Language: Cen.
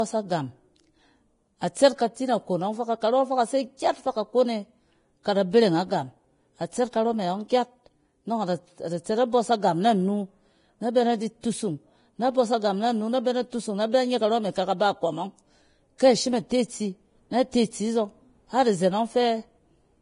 bͻs agam. A tsɛt katin akon ͻng fɛ ka karͻ fɛ ka se gyat fɛ kakon e kada bereng agam. A tsɛt karͻ me ͻng gyat nͻng ada tsɛ na bͻs agam nanu nɛ bɛ na chi tusung, na bɛ nye karͻ me kyɛ kaba kͻmͻng. Ke shim a te tsi, nɛ itsi nɛ te tsi zͻng har izen ͻng fɛ